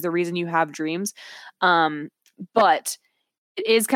the reason you have dreams um but it is kind